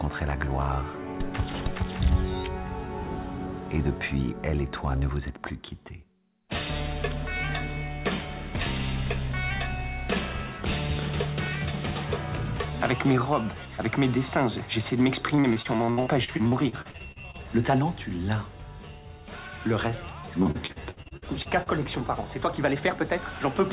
rencontré la gloire. Et depuis, elle et toi ne vous êtes plus quittés. Avec mes robes, avec mes dessins, j'essaie de m'exprimer, mais si on m'en empêche, je vais mourir. Le talent, tu l'as. Le reste, je m'en occupe. J'ai quatre collections par an. C'est toi qui vas les faire, peut-être J'en peux